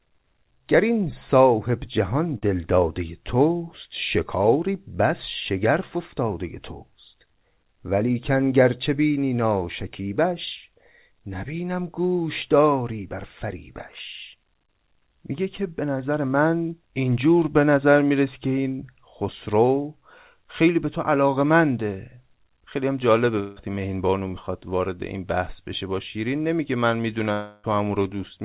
گر این صاحب جهان دلداده توست شکاری بس شگرف افتاده توست ولیکن گرچه بینی ناشکیبش نبینم گوش داری بر فریبش میگه که به نظر من اینجور به نظر میرس که این خسرو خیلی به تو علاقه منده خیلی هم جالبه وقتی مهین بانو میخواد وارد این بحث بشه با شیرین نمیگه من میدونم تو هم رو دوست